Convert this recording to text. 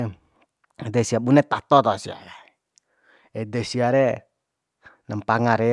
ede sia bune tato taho sia ede sia re na mpanga